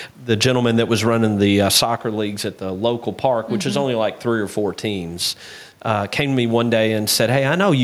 the gentleman that was running the uh, soccer leagues at the local park, which mm-hmm. is only like three or four teams, uh, came to me one day and said, "Hey, I know you